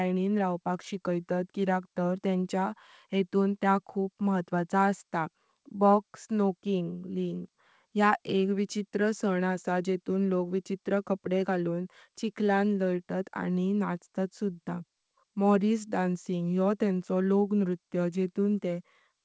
लाइनें राहपाक शिकायतात किद्याक तार तेंच्या येऊन ता खूप महत्वाचो आसा। Bog snorkelling. या एक विचित्र सण आसा जेऊन लोक विचित्र कपडे घालून चिक्लान लायतात आनी नाचतात सुद्धा। Morris dancing. योह तेंचो लोक नृत्य जेऊन ते